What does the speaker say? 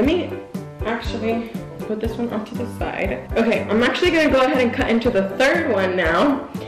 me actually put this one off to the side. Okay, I'm actually gonna go ahead and cut into the third one now.